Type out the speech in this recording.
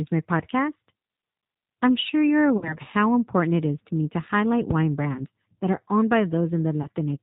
Chisme podcast? I'm sure you're aware of how important it is to me to highlight wine brands that are owned by those in the Latinx